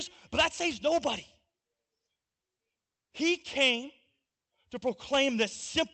but that saves nobody. He came to proclaim this simple